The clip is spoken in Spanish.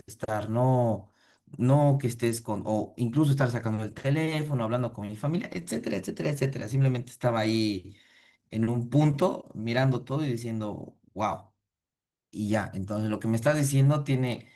estar, no, no que estés con, o incluso estar sacando el teléfono, hablando con mi familia, etcétera, etcétera, etcétera. Simplemente estaba ahí en un punto mirando todo y diciendo, wow. Y ya, entonces lo que me estás diciendo tiene